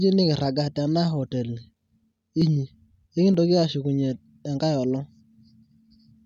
nikiraga tena hoteli inyi ,ekintoki ashukunye enkae olong